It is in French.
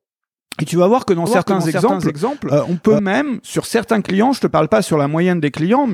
Et tu vas voir que dans certains exemples, euh, on peut même, sur certains clients, je te parle pas sur la moyenne des clients, mais